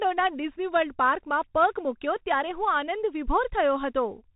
Disney World પાર્કમાં પગ મૂક્યો ત્યારે હું આનંદવિભોર થયો હતો.